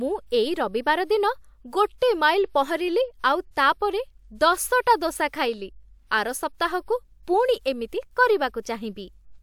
ମୁଁ ଏଇ ରବିବାର ଦିନ ଗୋଟେ ମାଇଲ୍ ପହଁରିଲି ଆଉ ତା'ପରେ ଦଶଟା ଦୋସା ଖାଇଲି । ଆର ସପ୍ତାହକୁ ପୁଣି ଏମିତି କରିବାକୁ ଚାହିଁବି ।